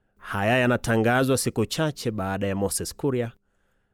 Haya yanatangazwa siku chache baada ya Moses Kuria